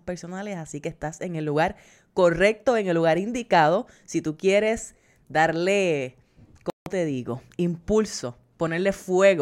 personales, así que estás en el lugar correcto, en el lugar indicado, si tú quieres darle, ¿cómo te digo? Impulso, ponerle fuego